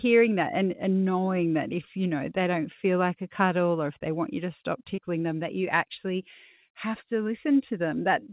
hearing that and, and knowing that if, you know, they don't feel like a cuddle or if they want you to stop tickling them, that you actually have to listen to them that